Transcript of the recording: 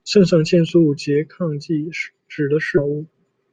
肾上腺素拮抗剂指的是物。